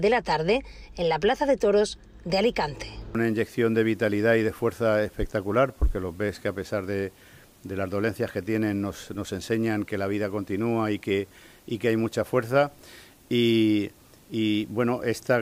de la tarde en la Plaza de Toros de Alicante. Una inyección de vitalidad y de fuerza espectacular porque los ves que a pesar de, las dolencias que tienen nos enseñan que la vida continúa y que y que hay mucha fuerza. Y, bueno, esta